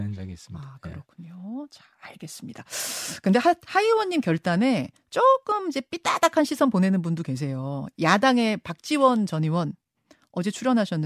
적이 있습니다. 아, 예. 그렇군요. 네. 자, 알겠습니다. 근데 하, 하 의원님 결단에 조금 이제 삐딱한 시선 보내는 분도 계세요. 야당의 박지원 전 의원 어제 출연하셨는데